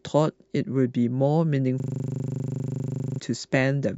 thought it would be more meaningful to spend their